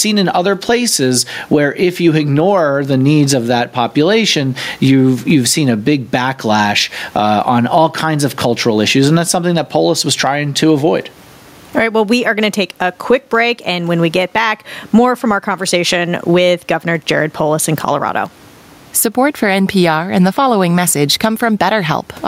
seen in other places where if you ignore the needs of that population, you've, you've seen a big backlash uh, on all kinds of cultural issues. And that's something that Polis was trying to avoid. All right, well, we are going to take a quick break. And when we get back, more from our conversation with Governor Jared Polis in Colorado. Support for NPR and the following message come from BetterHelp,